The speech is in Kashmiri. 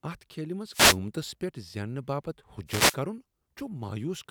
اتھ کھیلہ منز قیمتس پیٹھ زینہ باپت حُجت کرُن چھ مایوس